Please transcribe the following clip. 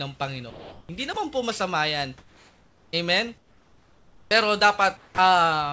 ng Panginoon. Hindi naman po masama yan. Amen? Pero dapat uh,